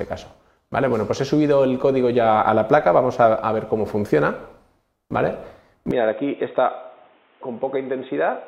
caso. ¿Vale? Bueno, pues he subido el código ya a la placa, vamos a, ver cómo funciona. ¿Vale? Mirad, aquí está con poca intensidad